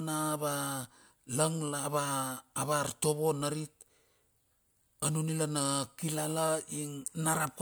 mana va langla va artovo narit anunila na kila la ing narap ka